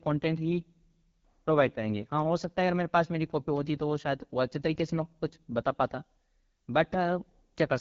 content ही provide करेंगे हाँ हो सकता है अगर मेरे पास मेरी कॉपी होती तो वो शायद वो अच्छे तरीके से मैं कुछ बता पाता बट क्या कर